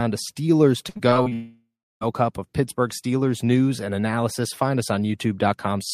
on to Steelers to Go, your go cup of Pittsburgh Steelers news and analysis. Find us on youtube.com